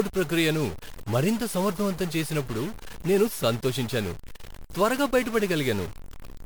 ప్రక్రియను మరింత సమర్ధవంతం చేసినప్పుడు, నేను సంతోషించాను, త్వరగా బయిటపడగలిగాను.